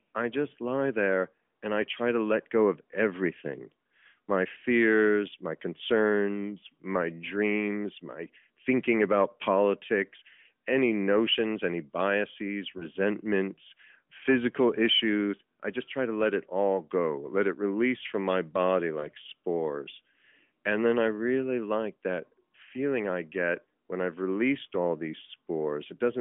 I just lie there and I try to let go of everything my fears, my concerns, my dreams, my thinking about politics, any notions, any biases, resentments, physical issues. I just try to let it all go, let it release from my body like spores. And then I really like that feeling I get when I've released all these spores. It doesn't